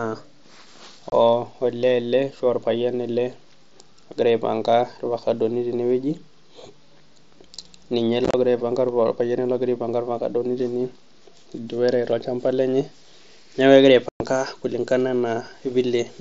olee ele ashuu olpayian ele ogira aipanka ilpasadoni tene woji ninye ele olpayian ele ogira aipanka ilpasadoni tene tolchampa lenye neeku kegira aipanka file anaa